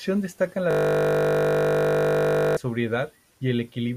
destacan la sobriedad y el equilibrio